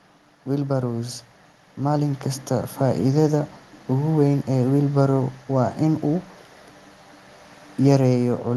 wheelbarrows maalin kasta. Faa’iidada ugu weyn ee wheelbarrow waa in uu yareeyo